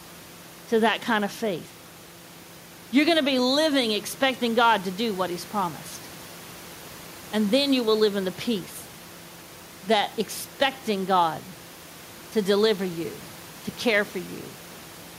to that kind of faith, you're going to be living expecting God to do what He's promised. And then you will live in the peace that expecting God to deliver you, to care for you,